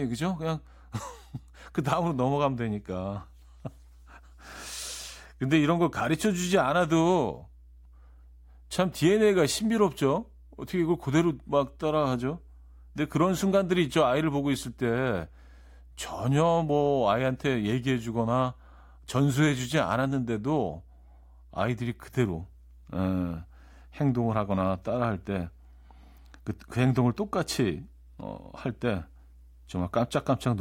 그죠? 그냥, 그 다음으로 넘어가면 되니까. 근데 이런 걸 가르쳐 주지 않아도 참 DNA가 신비롭죠. 어떻게 이걸 그대로 막 따라하죠? 근데 그런 순간들이 있죠. 아이를 보고 있을 때 전혀 뭐 아이한테 얘기해 주거나 전수해 주지 않았는데도 아이들이 그대로 에, 예, 행동을 하거나 따라할 때 그, 그 행동을 똑같이 어, 할 때 정말 깜짝깜짝